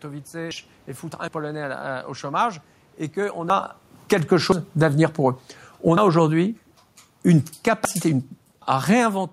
Katowice et, foutre un Polonais au chômage et qu'on a quelque chose d'avenir pour eux. On a aujourd'hui une capacité à, réinventer,